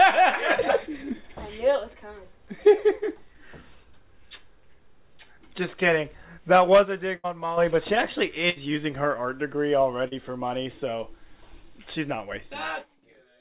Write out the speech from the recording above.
I knew it was coming. Just kidding that was a dig on Molly, but she actually is using her art degree already for money, so she's not wasting. That's it. good.